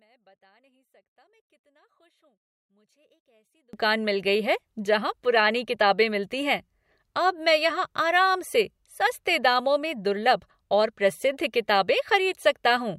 मैं बता नहीं सकता मैं कितना खुश हूँ, मुझे एक ऐसी दुकान मिल गई है जहां पुरानी किताबें मिलती हैं। अब मैं यहां आराम से सस्ते दामों में दुर्लभ और प्रसिद्ध किताबें खरीद सकता हूँ।